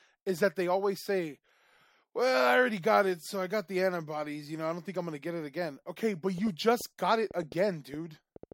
is that they always say, "Well, I already got it, so I got the antibodies." You know, I don't think I'm gonna get it again. Okay, but you just got it again, dude.